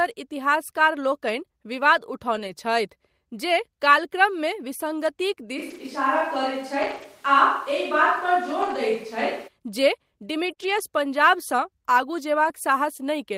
इतिहासकारलोकनि विवाद उठौने छथि, जे कालक्रममे विसङ्गतिक दिस इशारा करैत छथि आ एहि बात पर जोर दैत छथि जे डिमिट्रियस पंजाबसँ आगू जेबाक साहस नहि